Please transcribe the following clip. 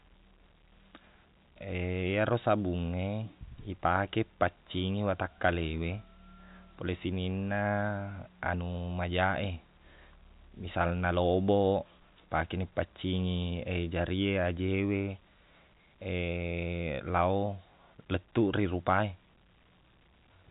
Iyaro sabung e ipake paccingi watakkalewe pole sininna anu majaq e misalna loboq ipakeni paccingi e jari e aje we lao lettuq ri rupa e